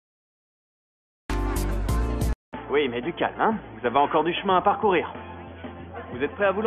Oui, mais du calme, hein Vous avez encore du chemin à parcourir. Vous êtes prêt à vous